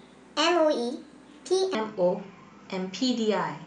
M O E P M O and P D I